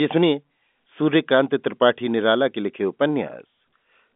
सुनिए सूर्यकांत त्रिपाठी निराला के लिखे उपन्यास